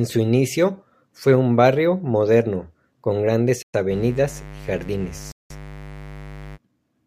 su inicio fue un barrio moderno, con grandes avenidas y jardines.